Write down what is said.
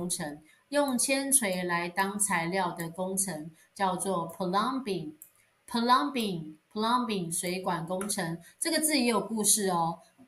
程。用铅锤来当材料的工程叫做 plumbing，plumbing，plumbing 水管工程。这个字也有故事哦。